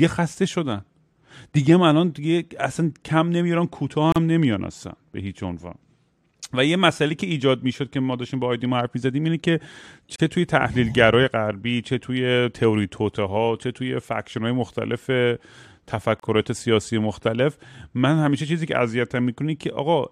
خسته شدن دیگه من الان دیگه اصلا کم نمیارن کوتاه هم نمیان اصلا به هیچ عنوان و یه مسئله که ایجاد میشد که ما داشتیم با ما حرف میزدیم اینه که چه توی تحلیلگرای غربی چه توی تئوری توته ها چه توی فکشن های مختلف تفکرات سیاسی مختلف من همیشه چیزی که اذیتم میکنه که آقا